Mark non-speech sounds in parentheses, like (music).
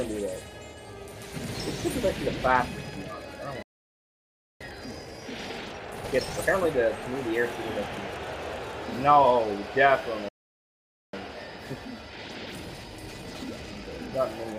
don't do that. This is actually the fastest, to be honest. I don't Yes, apparently the community me the air speed is No, definitely. (laughs) Not many